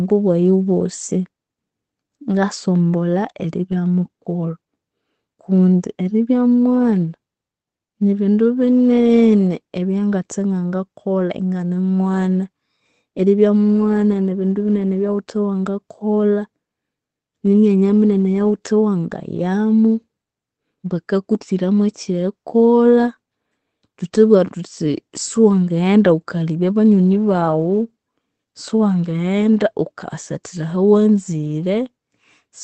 bwayi obwosi, ngasombolha eribya mukulhu kundi eribya mwana nibindu binene ebyangathe ngangakolha ingane mwana, eribya mwana nibindu binene ebyaghuthe wangakolha, nimyanya minene eyughuthe wangayamu, bakakuthwiramu ekyerikolha, thuthabugha thuthi siwangaghenda ghukayalebya banyoni baghu, siwangaghenda ghukayasathira ahawanzire,